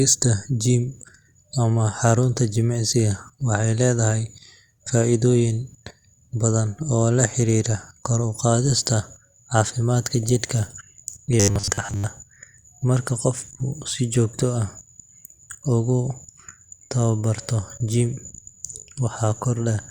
Tagista gym ama xarunta jimicsiga waxay leedahay faa’iidooyin badan oo la xiriira kor u qaadista caafimaadka jidhka iyo maskaxda. Marka qofku si joogto ah ugu tababarto gym, waxaa kordha